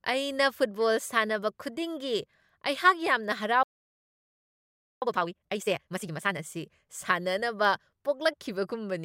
ꯑꯩꯅ ꯐꯨꯠꯕꯣꯜ ꯁꯥꯟꯅꯕ ꯈꯨꯗꯤꯡꯒꯤ, ꯑꯩꯍꯥꯛ ꯌꯥꯝꯅ ꯍꯔꯥꯎꯕ ꯐꯥꯎꯏ꯫ ꯑꯩꯁꯦ ꯃꯁꯤꯒꯤ ꯃꯁꯥꯟꯅ ꯑꯁꯤ ꯁꯥꯟꯅꯅꯕ ꯄꯣꯛꯂꯛꯈꯤꯕꯒꯨꯝꯕꯅꯤ꯫